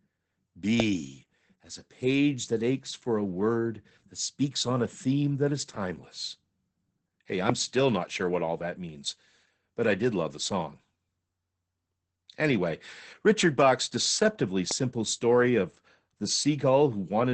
Be as a page that aches for a word that speaks on a theme that is timeless. Hey, I'm still not sure what all that means, but I did love the song. Anyway, Richard Bach's deceptively simple story of the seagull who wanted